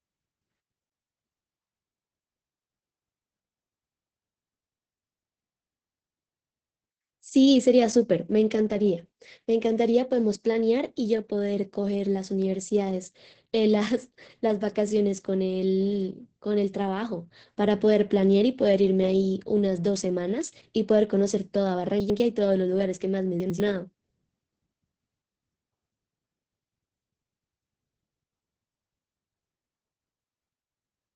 Sí, sería súper, me encantaría. Me encantaría, podemos planear y yo poder coger las universidades, eh, las, las vacaciones con el, con el trabajo, para poder planear y poder irme ahí unas dos semanas y poder conocer toda Barranquilla y todos los lugares que me has mencionado.